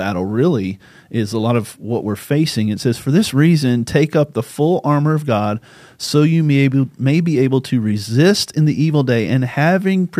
battle, really, is a lot of what we're facing. It says, For this reason, take up the full armor of God, so you may, able, may be able to resist in the evil day, and having